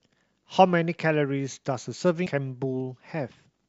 how many calories does a serving Campur have